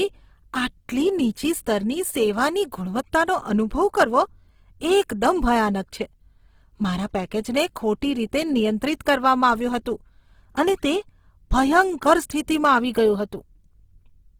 આટલી નીચી સ્તરની સેવાની ગુણવત્તાનો અનુભવ કરવો એકદમ ભયાનક છે. મારા પેકેજને ખોટી રીતે નિયંત્રિત કરવામાં આવ્યું હતું અને તે ભયંકર સ્થિતિમાં આવી ગયું હતું.